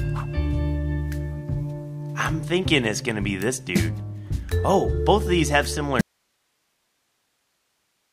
I'm thinking it's gonna be this dude. Oh, both of these have similar